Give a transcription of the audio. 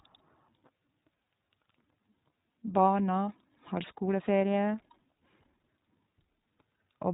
Barna har skoleferie, og